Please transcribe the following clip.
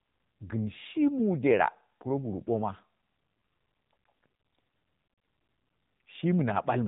gɨn shi muu dere, proguru ɓoma. Shimi na ɓalmai,